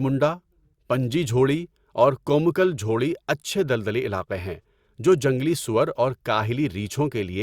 راجمنڈہ، پنجی جھوڑی، اور کومکل جھوڑی اچھے دلدلی علاقے ہیں جو جنگلی سؤر اور کاہلی ریچھوں کے لیے